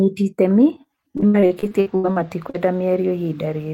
Anyiti ĩtemi nimerikitie kuuga matikwenda mĩario ihinda riri